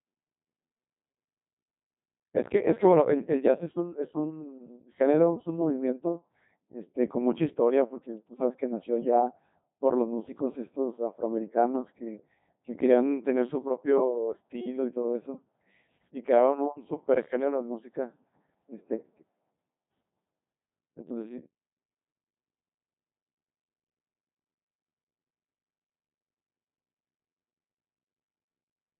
Es que, es que bueno, el, el jazz es un, es un género, es un movimiento este, con mucha historia, porque tú sabes que nació ya por los músicos estos afroamericanos que, que querían tener su propio estilo y todo eso, y crearon un super género de música. Este, entonces, sí,